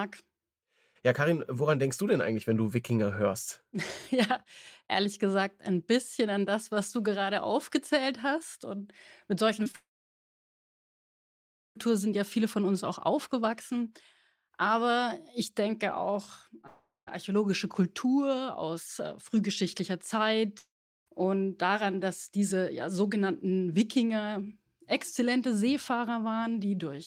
Ja, Karin, woran denkst du denn eigentlich, wenn du Wikinger hörst? ja, ehrlich gesagt, ein bisschen an das, was du gerade aufgezählt hast. Und mit solchen sind ja viele von uns auch aufgewachsen. Aber ich denke auch an archäologische Kultur aus äh, frühgeschichtlicher Zeit und daran, dass diese ja, sogenannten Wikinger exzellente Seefahrer waren, die durch